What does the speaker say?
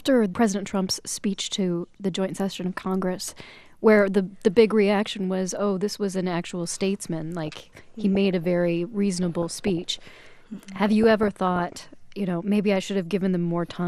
after President Trump's speech to the joint session of Congress, where the the big reaction was, "Oh, this was an actual statesman. Like he hmm. made a very reasonable speech." Mm-hmm. Have you ever thought, you know, maybe I should have given them more time